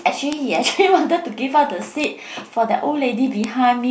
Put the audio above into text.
actually he actually wanted to give up the seat for the old lady behind me